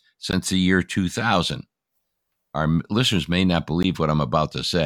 since the year 2000. Our listeners may not believe what I'm about to say,